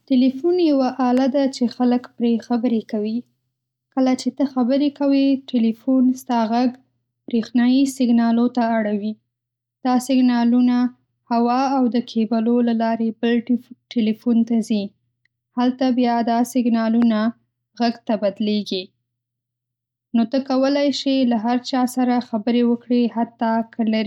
تلیفون یوه آله ده چې خلک پرې خبرې کوي. کله چې ته خبرې کوې، ټلیفون ستا غږ برېښنایي سیګنالو ته اړوي. دا سیګنالونه هوا او د کیبلو له لارې بل ټلیفون ته ځي. هلته بیا دا سیګنالونه غږ ته بدلېږي. نو ته کولی شې له هر چا سره خبرې وکړې، حتی که